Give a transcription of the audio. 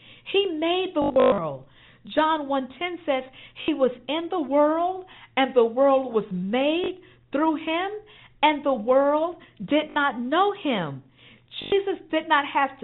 He made the world. John 1:10 says, "He was in the world, and the world was made through him, and the world did not know him." Jesus did not have to